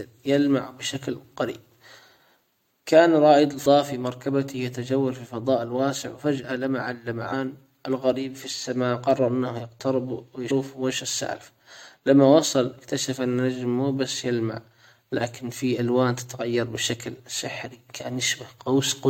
يلمع بشكل قريب. كان رائد الفضاء في مركبته يتجول في الفضاء الواسع وفجأة لماع اللمعان الغريب في السماء قرر انه يقترب ويشوف وش السالفة لما وصل اكتشف نجم لكن في الوان تتغير بشكل سحري كان يشبه قوس